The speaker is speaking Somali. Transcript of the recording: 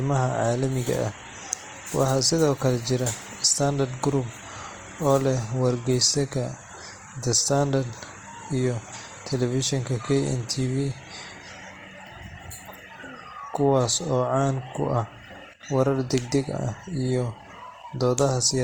arrimaha caalamiga ah. Waxaa sidoo kale jira Standard Group, oo leh wargeyska The Standard iyo telefishinka KTN News, kuwaas oo caan ku ah warar degdeg ah iyo doodaha